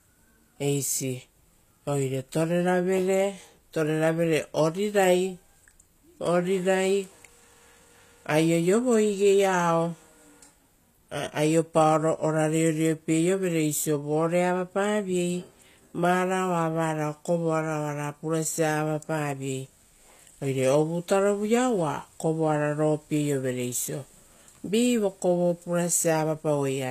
eisi. Oire toreravere orirai, aioiovoi igei ao, aiopaoro ora reorepieiovere oisio vore avapaviei, varao a varao kovoara oara purasia avapaviei, oire ovutarovuia uva kovoara ropieiovere oisio vi vokovo purasia avapauei